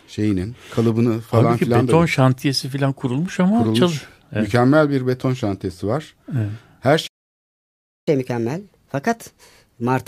şeyinin kalıbını falan filan. Halbuki filan. beton da... şantiyesi filan kurulmuş ama kurulmuş. Çalış. Evet. Mükemmel bir beton şantiyesi var. Evet. Her şey mükemmel. Fakat Martı